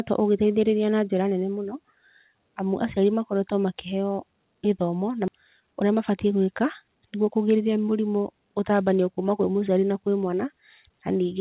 ũgĩteithĩrĩria na njĩra nene mũno, amu aciari makoretũo makĩheo gĩthomo na ũrĩa mabatiĩ gwĩka, nĩguo kũgirĩrĩria mũrimũ gũtambanio kuma kwĩ mũciari na kwĩ mwana, naningĩ,